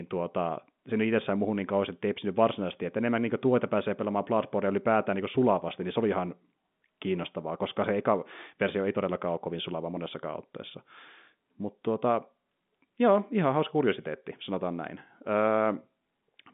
tuota, se nyt itsessään muuhun niin kauheasti tepsinyt varsinaisesti, että enemmän niin tuo, että pääsee pelaamaan Bloodborne ylipäätään niin sulavasti, niin se oli ihan kiinnostavaa, koska se eka versio ei todellakaan ole kovin sulava monessakaan otteessa. Mutta tuota, joo, ihan hauska kuriositeetti, sanotaan näin. Öö,